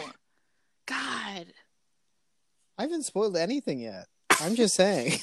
God, I haven't spoiled anything yet. I'm just saying.